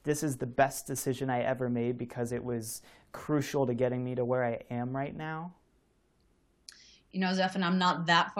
this is the best decision I ever made because it was crucial to getting me to where I am right now? You know, Zeph, and I'm not that